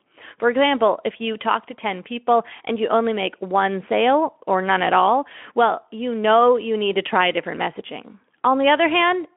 For example, if you talk to 10 people and you only make one sale or none at all, well, you know you need to try different messaging. On the other hand,